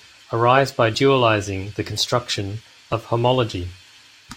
arise by dualizing the construction of homology.